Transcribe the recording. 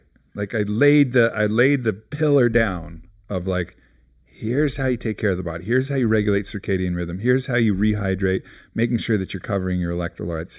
Like I laid the I laid the pillar down of like here's how you take care of the body. Here's how you regulate circadian rhythm. Here's how you rehydrate, making sure that you're covering your electrolytes.